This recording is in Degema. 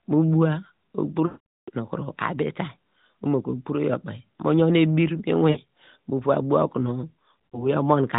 mu bua ogburo dor mu da bua, mu bua ogburo yor nu da bua, mu bua ogburo yor nu obitainy umo ka ogburo yor kpei, mu yan ebir mu inwin mu va bua okunu omon